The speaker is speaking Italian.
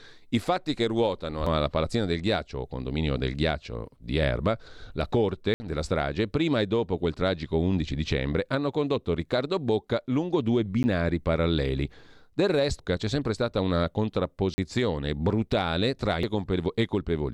i fatti che ruotano alla palazzina del ghiaccio o condominio del ghiaccio di Erba, la corte della strage, prima e dopo quel tragico 11 dicembre, hanno condotto Riccardo Bocca lungo due binari paralleli. Del resto, Bocca, c'è sempre stata una contrapposizione brutale tra e, colpevolisti,